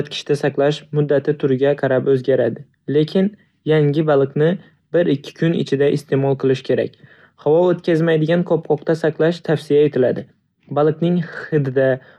muzlatgichda saqlash muddati turiga qarab o'zgaradi, lekin yangi baliqni bir-ikki kun ichida iste'mol qilish kerak. Havo o'tkazmaydigan qopqoqda saqlash tavsiya etiladi. Baliqning hidida